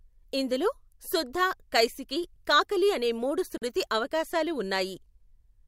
ఇందులో శుద్ధ, కైశికి, కాకాలీ అనే మూడు శృతి అవకాశాలు ఉన్నాయి.